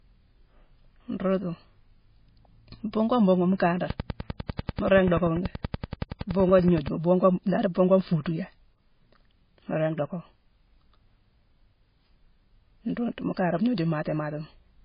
Nruudutuma, buugone mbuughma mu kanra, mu ringi dockaghi: buughone gnojuma-buughone, ndari buughune fuutuyaye, mu ringi docka. Nroog-mu kanrame gnoju imati matima.